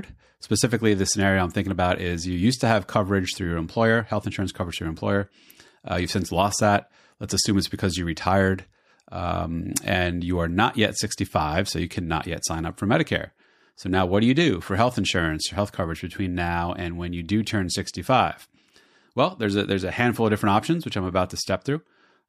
Specifically, the scenario I'm thinking about is you used to have coverage through your employer, health insurance coverage through your employer. Uh, you've since lost that. Let's assume it's because you retired um, and you are not yet 65, so you cannot yet sign up for Medicare. So now what do you do for health insurance or health coverage between now and when you do turn 65? Well, there's a, there's a handful of different options, which I'm about to step through.